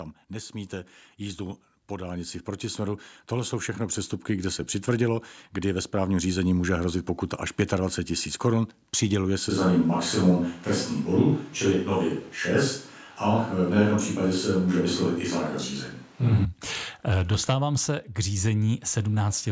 tam nesmíte, jízdu po dálnici v protisměru. Tohle jsou všechno přestupky, kde se přitvrdilo, kdy ve správním řízení může hrozit pokuta až 25 tisíc korun, přiděluje se za ním maximum trestných bodů, čili nově 6 a v nejednom případě se může vyslovit i zákaz řízení. Mm-hmm. Dostávám se k řízení 17-letých